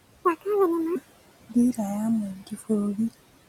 Thaka thinema, ndira ya mwendi bũrũri